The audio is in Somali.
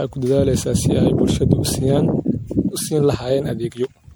ku dadaalaysaa sidii ay bulshada u siin lahayd adeegyo wanaagsan.